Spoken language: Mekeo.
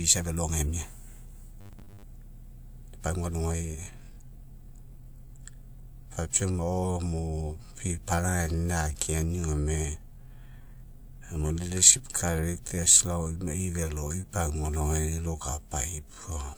isa velo agemia. Pagua alogai, papiau mao, amo pipalagai anina akeani, gome laoimai veloi, pagua aloiai lokapai puo,